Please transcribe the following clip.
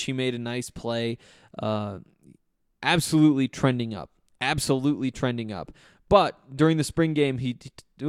he made a nice play. Uh, absolutely trending up. Absolutely trending up. But during the spring game, he it